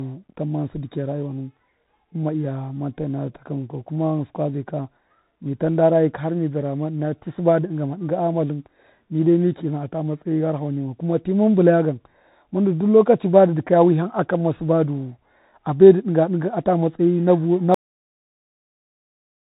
tamma ghṫnsṫ dṫ kṫya rayi wane ya, kuma mi tan ndarayi ka har ma zdarama ṫna suba dṫ dṫngame dṫnga ghama tlṫn mi dai mi ki tlṫna ta matsayi na gharaho nima kuma ti mun bulaya gam mun du duk lokachi ba dṫ dukoya wiham akamme suba du a bai du dṫnga dṫngṫ a la matsayi nusṫ na